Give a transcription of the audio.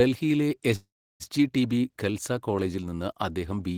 ഡൽഹിയിലെ എസ്ജിടിബി ഖൽസ കോളേജിൽ നിന്ന് അദ്ദേഹം